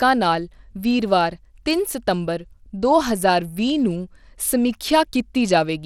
ਨਾਲ ਵੀਰਵਾਰ ਤਿੰਨ ਸਤੰਬਰ, ਦੋ ਹਜ਼ਾਰ ਵੀਹ ਨੂੰ ਸਮੀਖਿਆ ਕੀਤੀ ਜਾਵੇਗੀ।